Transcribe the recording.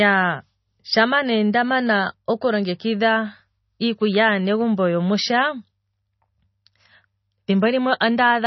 iyaa, shampa ne ndamana okulongekidha iikulya yaanegumbo yomusha, thimbo limwe andi adhika